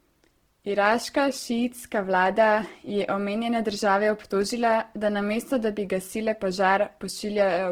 Iraška šiitska vlada je omenjene države obtožila, da namesto da bi gasile požar, pošiljajo